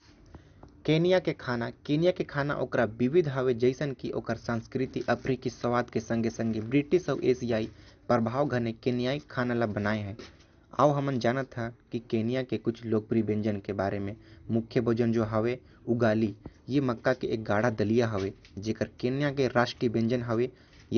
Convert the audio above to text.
केन्या के खाना अफ्रीकी स्वाद के संघे संघे ब्रिटिश भी होथे। केन्या के कुछ लोकप्रिय व्यंजन होथे उगाली जो। यहा के राष्ट्रीय भोजनो हवे ए हर मक्का के गाढ़ा दलिया होथे।